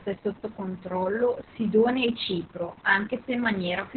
sotto controllo Sidone e Cipro, anche se in maniera